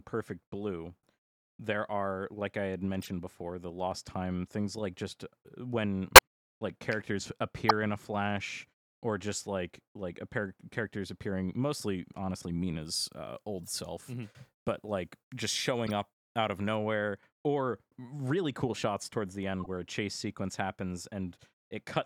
perfect blue, there are, like I had mentioned before, the lost time things like just uh, when like characters appear in a flash or just like like a pair characters appearing mostly honestly Mima's uh, old self mm-hmm. but like just showing up out of nowhere or really cool shots towards the end where a chase sequence happens and it cuts